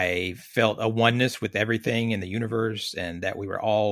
I felt a oneness with everything in the universe and that we were all